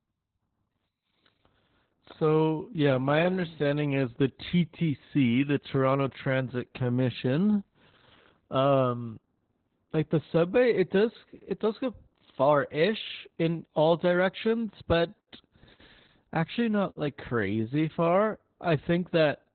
so yeah, my understanding is the TTC, the Toronto Transit Commission, like the subway, it does it does go far-ish in all directions, but actually not like crazy far. I think that,